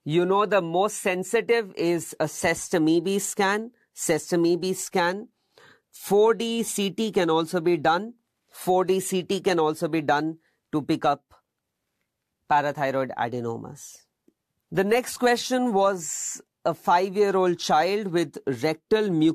You know the most sensitive is a sestamibi scan, sestamibi scan. 4D CT can also be done. 4D CT can also be done to pick up parathyroid adenomas. The next question was a five-year-old child with rectal